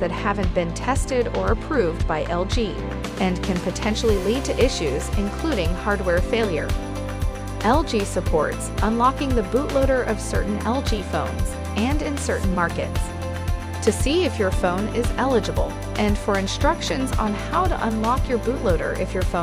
that haven't been tested or approved by LG, and can potentially lead to issues including hardware failure. LG supports unlocking the bootloader of certain LG phones and in certain markets to see if your phone is eligible and for instructions on how to unlock your bootloader if your phone